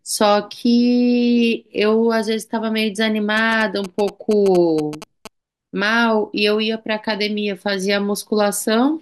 Só que eu às vezes estava meio desanimada, um pouco mal, e eu ia para academia, fazia musculação.